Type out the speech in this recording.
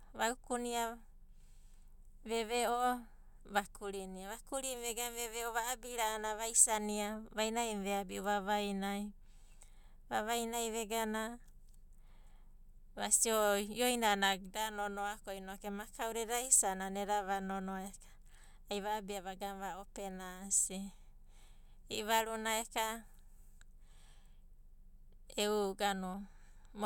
Vaukunia veve'o vakurina vakurina vegana veve'o, vo'abi ra'ana vaisania vainai na veabi'u vavainai, vavainai vegana vasia o ioinana da nonoa ko kauda eda isana a'ana eda vanonoa. Ai va'abia vagana va'opena asi. I'ivaruna eka e'u e'u